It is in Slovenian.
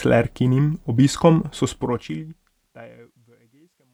kanclerkinim obiskom so sporočili, da je v Egejskem